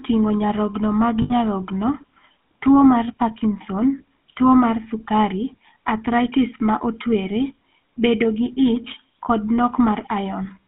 oting'o nyarogno mag nyarogno, tuo mar Parkinson, tuo mar sukari, athritis ma otwere, bedo gi ich, kod nok mar iron.